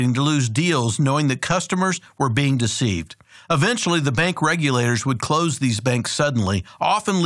to lose deals knowing that customers were being deceived. Eventually, the bank regulators would close these banks suddenly, often